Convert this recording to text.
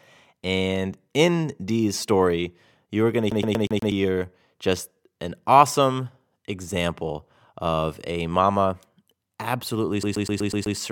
And in Dee's story, you are going to hear just an awesome example of a mama absolutely